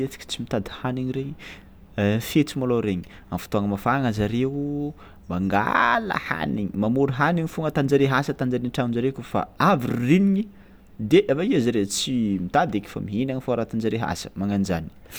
mihetsiky tsy mitady hanigny regny fetsy malôha regny, am'fotoagna mafagna zareo mangala hanigny mamôry hanigny foagna atan-jare asa atan-jare an-tragnon-jare kaofa avy ririnigny de avy ake zare tsy mitady eky fa mihinagna fao atan-jareo asa magnan-jany.